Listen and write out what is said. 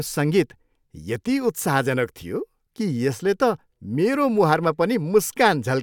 सङ्गीत यति उत्साहजनक थियो कि यसले त मेरो मुहारमा पनि मुस्कान